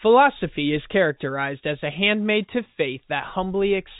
Philosophy is characterized as a handmaid to faith that humbly